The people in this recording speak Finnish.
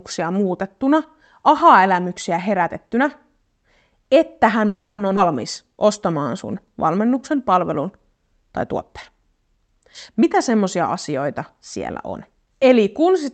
muutettuna, aha-elämyksiä herätettynä, että hän on valmis ostamaan sun valmennuksen, palvelun tai tuotteen. Mitä semmoisia asioita siellä on? Eli kun sitä